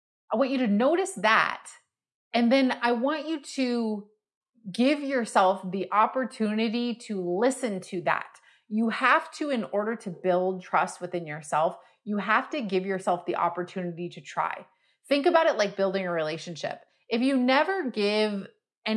I want you to notice that and then I want you to give yourself the opportunity to listen to that. You have to, in order to build trust within yourself, you have to give yourself the opportunity to try. Think about it like building a relationship. If you never give